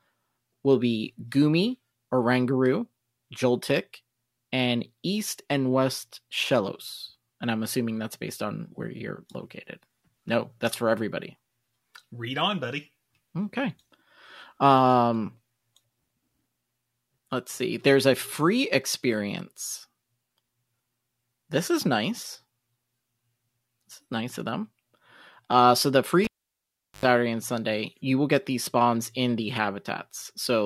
will be Goomy, Oranguru, Joltik, and East and West Shellos. And I'm assuming that's based on where you're located. No, that's for everybody. Read on, buddy. Okay. Um, let's see. There's a free experience. This is nice. It's nice of them. Uh, so the free Saturday and Sunday, you will get these spawns in the habitats. So